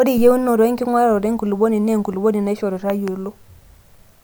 ore eyieunoto enkinguraroto enkulupuoni naa enkulupuoni nashoru tayiolo